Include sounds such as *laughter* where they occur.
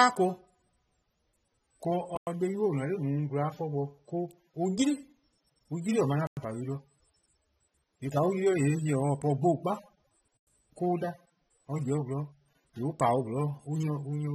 'kako' me-: or 'dei' :boi' :on :ne-a 'de gwlor-a 'for bo on 'yli, on 'yli-dih :bhaon: yu 'de-dih. :yee' :ka on yli-a :yee' nyor-kpalu :or po-a gboluhgba' or-: on 'da :or 'yi 'o gwlor, 'de on :pa-dih 'zorn-dih *hesitation*